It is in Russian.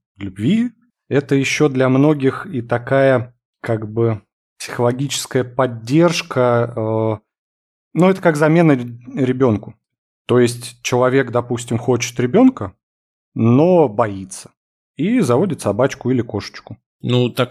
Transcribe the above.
любви, это еще для многих и такая как бы психологическая поддержка, э, ну это как замена ребенку. То есть человек, допустим, хочет ребенка, но боится и заводит собачку или кошечку. Ну, так